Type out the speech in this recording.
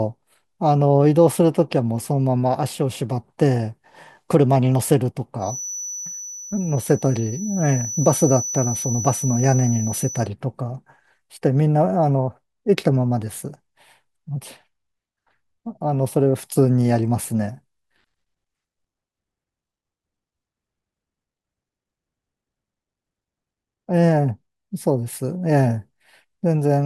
あの、移動するときはもうそのまま足を縛って車に乗せるとか、乗せたり、ええバスだったらそのバスの屋根に乗せたりとかして、みんな、あの、生きたままです。あの、それを普通にやりますね。ええ、そうです。ええ、全然、